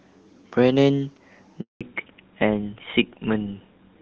Brennen Nick and Sigmund